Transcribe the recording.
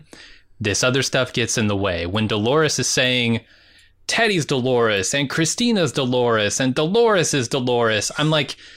this other stuff gets in the way. When Dolores is saying, Teddy's Dolores and Christina's Dolores and Dolores is Dolores, I'm like,